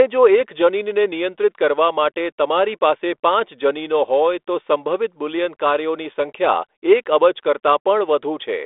જો એક જનીનને નિયંત્રિત કરવા માટે તમારી પાસે પાંચ જનીનો હોય તો સંભવિત બુલિયન કાર્યોની સંખ્યા એક અબજ કરતા પણ વધુ છે.